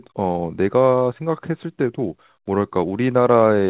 어, 내가 생각했을 때도 뭐랄까 우리나라의